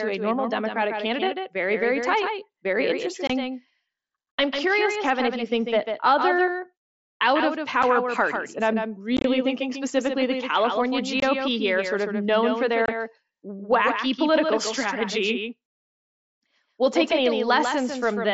to a normal Democratic candidate, very, very tight, very interesting. I'm curious, Kevin, if you think that other out of power parties. And I'm really thinking specifically the California GOP here, sort of known for their wacky political strategy, will take any lessons from